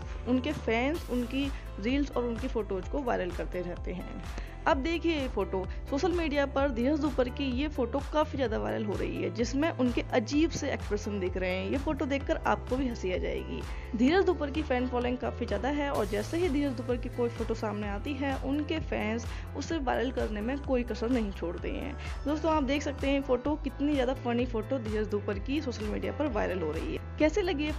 उनके फैंस उन उनकी रील्स और उनकी फ़ोटोज़ को वायरल करते रहते हैं अब देखिए ये फ़ोटो सोशल मीडिया पर धीरज दुपर की ये फ़ोटो काफ़ी ज़्यादा वायरल हो रही है जिसमें उनके अजीब से एक्सप्रेशन दिख रहे हैं ये फ़ोटो देखकर आपको भी हंसी आ जाएगी धीरज दुपर की फ़ैन फॉलोइंग काफ़ी ज़्यादा है और जैसे ही धीरज दुपर की कोई फ़ोटो सामने आती है उनके फैंस उसे वायरल करने में कोई कसर नहीं छोड़ते हैं दोस्तों आप देख सकते हैं फ़ोटो कितनी ज़्यादा फ़नी फ़ोटो धीरज दुपर की सोशल मीडिया पर वायरल हो रही है कैसे लगी ये